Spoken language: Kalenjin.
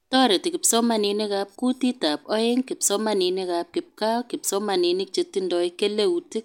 Toretekipsomaninkab kutitab aeng, kipsomaninikab kipgaa, kipsomaninik chetindoi keleutik